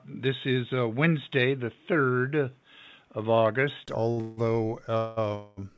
This is uh, Wednesday, the 3rd of August, although um,